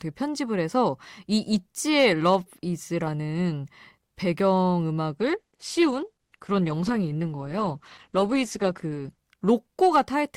어떻게 편집을 해서 이 있지의 Love Is라는 배경 음악을 씌운 그런 영상이 있는 거예요. Love Is가 그 로꼬가